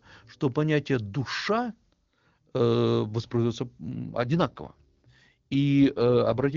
что понятие душа э, воспроизводится одинаково. И э, обратите